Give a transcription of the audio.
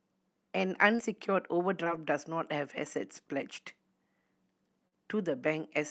an unsecured overdraft does not have assets pledged to the bank as